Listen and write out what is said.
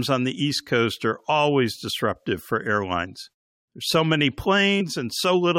on the East Coast are always disruptive for airlines. There's so many planes and so little